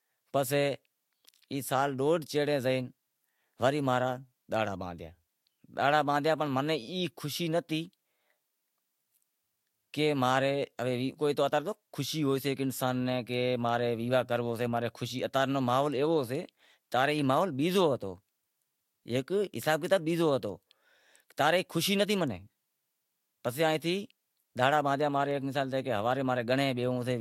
پسے ای سال وری ماں را دہاڑا باندہیا، دہاڑا باندیا تو موں نیں ای خوشی نہ تھی کہ ماں رے زکو خوشی ہوئیسے انسان نیں ماں رو ویواہ کرنڑو سے ماں ری خوشی سے، اتا رے ماحول ایوو سے تا رے ماحول بیزو ہتو، ہیک حساب کتاب بیزو ہتو، تا رے خوشی ناں تھی منیں، پسے آئے تھی، دہاڑا باندہا ماں را مثال اے کہ ہوارے ماں نیں گھرے بیہنڑو سے